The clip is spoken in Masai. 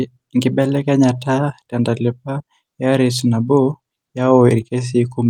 inkibelekenyat tentalipa eRSnabo keyau irkesii